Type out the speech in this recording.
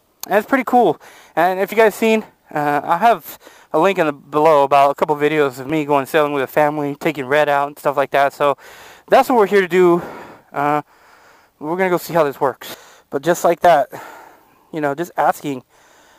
and it's pretty cool. And if you guys seen, uh, I have a link in the below about a couple videos of me going sailing with a family, taking red out and stuff like that. So that's what we're here to do. Uh, we're gonna go see how this works. But just like that, you know, just asking.